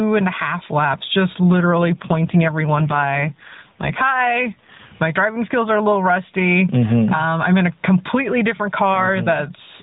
and a half laps just literally pointing everyone by, like, hi, my driving skills are a little rusty. Mm-hmm. Um, I'm in a completely different car mm-hmm. that's